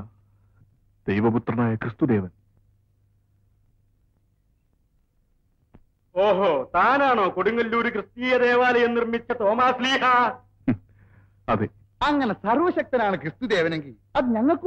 ദൈവപുത്രനായ ക്രിസ്തുദേവൻ ഓഹോ താനാണോ കൊടുങ്ങല്ലൂർ ക്രിസ്തീയ ദേവാലയം നിർമ്മിച്ച തോമാസ് ലീഹ അതെ അങ്ങനെ സർവശക്തനാണ് ക്രിസ്തുദേവനെങ്കിൽ അത് ഞങ്ങൾക്കൊന്നും